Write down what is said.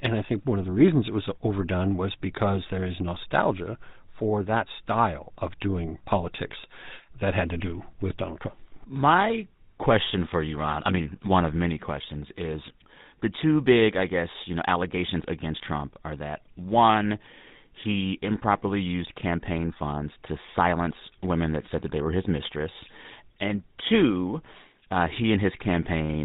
And I think one of the reasons it was overdone was because there is nostalgia for that style of doing politics that had to do with Donald Trump. My question for you, Ron, I mean, one of many questions is the two big, I guess, you know, allegations against Trump are that one, he improperly used campaign funds to silence women that said that they were his mistress. And two, uh, he and his campaign